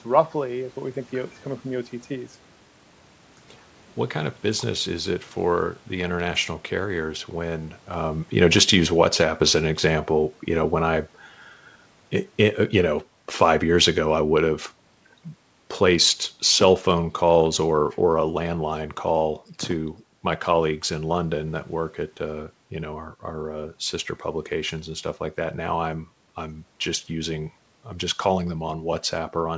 roughly, is what we think the, is coming from the OTTs. What kind of business is it for the international carriers when, um, you know, just to use WhatsApp as an example, you know, when I it, it, you know, five years ago, I would have placed cell phone calls or or a landline call to my colleagues in London that work at uh, you know our, our uh, sister publications and stuff like that. Now I'm I'm just using I'm just calling them on WhatsApp or on